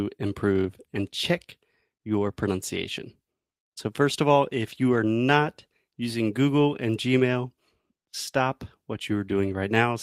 improve and check your pronunciation. So, first of all, if you are not using Google and Gmail, stop what you are doing right now,